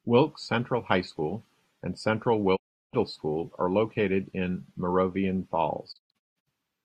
Wilkes Central High School, and Central Wilkes Middle School, are located in Moravian Falls.